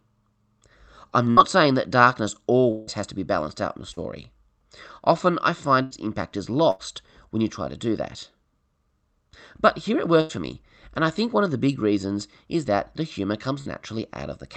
I'm not saying that darkness always has to be balanced out in a story. Often I find its impact is lost when you try to do that. But here it worked for me, and I think one of the big reasons is that the humour comes naturally out of the